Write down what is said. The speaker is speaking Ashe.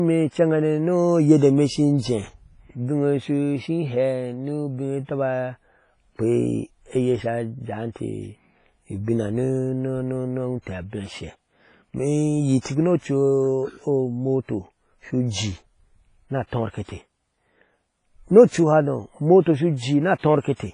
incɛŋhane ni uyir e ime shin jɛɛ, ubineye shu shin hɛe ni ubineye tu taba akpei eye sha ja inte ibima ni ni ni inte obee ashe, imee in yitic ni occuu omoto shu ujii ni atɔɔrkete ni ocuhano omotoshu ujii ni atɔɔrketo,